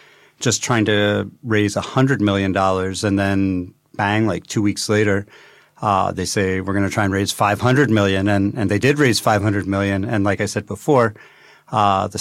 just trying to raise $100 million and then bang, like two weeks later, uh, they say we're going to try and raise 500 million, and and they did raise 500 million. And like I said before, uh, the